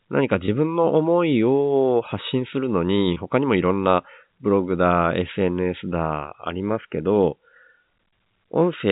何か自分の思いを発信するのに、他にもいろんなブログだ、SNS だ、ありますけど、音